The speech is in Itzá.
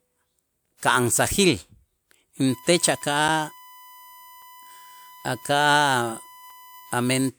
ka'ansajil, intech aka'aj